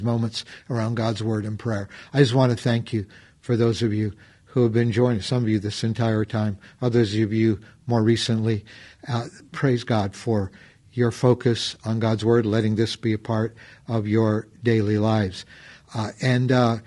moments around God's Word and prayer. I just want to thank you for those of you who have been joining, some of you this entire time, others of you more recently. Uh, praise God for your focus on God's Word, letting this be a part of your daily lives. Uh, and uh,